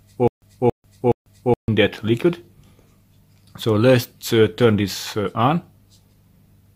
in that liquid. So let's uh, turn this uh, on